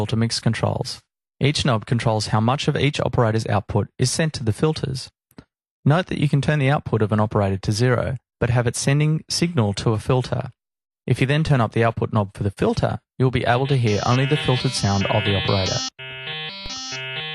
mix controls. Each knob controls how much of each operator's output is sent to the filters. Note that you can turn the output of an operator to zero, but have it sending signal to a filter. If you then turn up the output knob for the filter, you'll be able to hear only the filtered sound of the operator.